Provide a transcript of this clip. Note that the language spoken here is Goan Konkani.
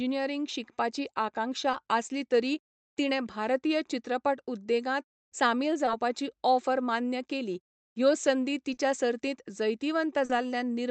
इंजिनियरिंग शिकपाची आकांक्षा आसली तरी तिणें भारतीय चित्रपट उद्देगांत सामील जावपाचीं ऑफर मान्य केलीं, ह्यो संदी तिच्या सर्तींत जैतिवंत जाल्ल्यान